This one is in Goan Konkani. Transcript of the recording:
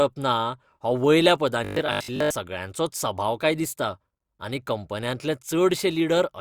करप ना हो वयल्या पदांचेर आशिल्ल्या सगळ्यांचोच सभाव काय दिसता आनी कंपन्यांतले चडशे लीडर